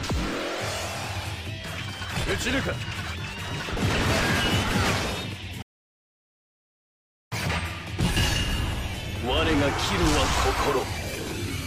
ちるか我が切るは心